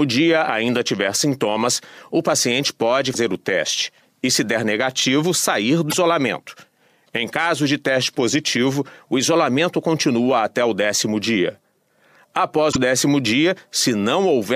dia ainda tiver sintomas, o paciente pode fazer o teste e, se der negativo, sair do isolamento. Em caso de teste positivo, o isolamento continua até o décimo dia. Após décimo dia, se não houver